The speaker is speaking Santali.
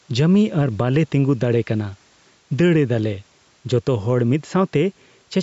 ᱡᱟᱢᱤ ᱟᱨ ᱵᱟᱞᱮ ᱛᱤᱸᱜᱩ ᱫᱟᱲᱮ ᱠᱟᱱᱟ ᱾ ᱫᱟᱹᱲ ᱮᱫᱟᱞᱮ ᱾ ᱡᱚᱛᱚ ᱦᱚᱲ ᱢᱤᱫ ᱥᱟᱣᱛᱮ